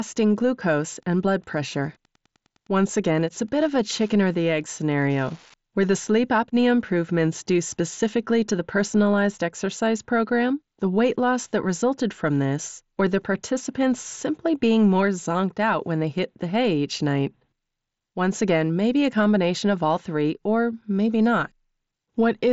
fasting glucose, and blood pressure. Once again, it's a bit of a chicken or the egg scenario, where the sleep apnea improvements due specifically to the personalized exercise program, the weight loss that resulted from this, or the participants simply being more zonked out when they hit the hay each night, once again, maybe a combination of all three, or maybe not. What